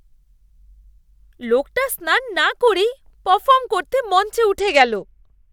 লোকটা স্নান না করেই পারফর্ম করতে মঞ্চে উঠে গেল।